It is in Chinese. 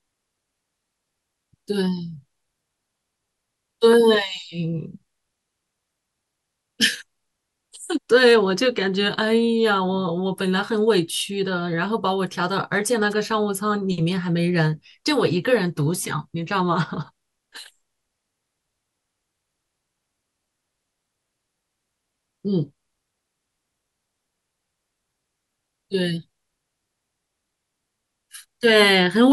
对对，对，我就感觉，哎呀，我我本来很委屈的，然后把我调到，而且那个商务舱里面还没人，就我一个人独享，你知道吗？嗯，对对，很